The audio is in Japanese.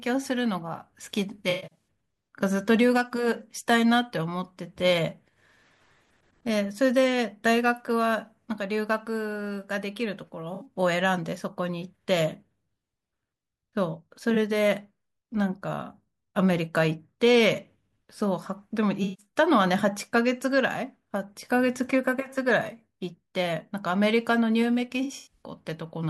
強するのが好きで、ずっと留学したいなって思ってて、で、それで大学は、なんか留学ができるところを選んでそこに行って、そう。それで、なんか、アメリカ行って、そう、は、でも行ったのはね、8ヶ月ぐらい ?8 ヶ月、9ヶ月ぐらい行って、なんかアメリカのニューメキシコってとこな